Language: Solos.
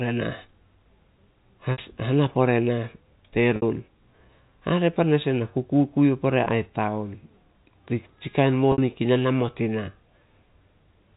nah. hana pore nah terun. Hare panas ena ku kukui o pore ai taon. Tsi kain moni kei nanamot ina,